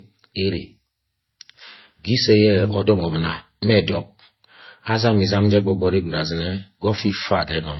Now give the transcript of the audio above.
ere ga ise ye̱ odo̱m obɨ̃na ma edek azama izam je gbogbori gwud azina ga ote ifa ga enom